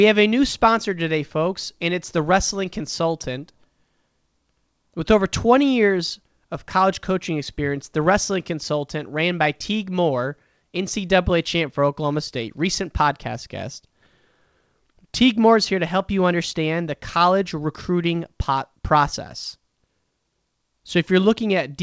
have a new sponsor today, folks, and it's the Wrestling Consultant. With over 20 years of college coaching experience, the Wrestling Consultant, ran by Teague Moore, NCAA champ for Oklahoma State, recent podcast guest. Teague Moore is here to help you understand the college recruiting process. So if you're looking at